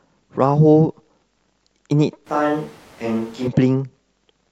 Raoul Encik Tan and Kipling